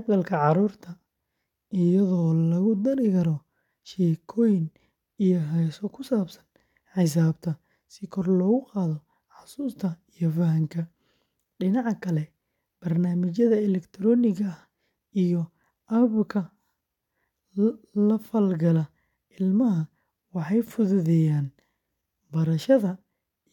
waxaa dheer, waxaa